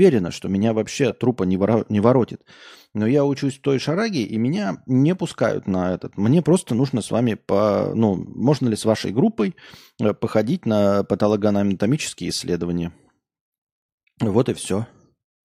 уверена, что меня вообще трупа не, воро- не воротит. Но я учусь в той шараге, и меня не пускают на этот. Мне просто нужно с вами, по, ну, можно ли с вашей группой Э, походить на патологоанатомические исследования. Вот и все,